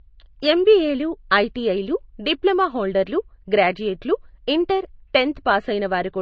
ఎంబీఏలు, ఐటిఐలు, డిప్లొమా హోల్డర్లు, గ్రాడ్యుయేట్లు, ఇంటర్, టెన్త్ పాసైన వారు